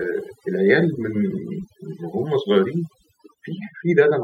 العيال من من هم صغيرين في في داده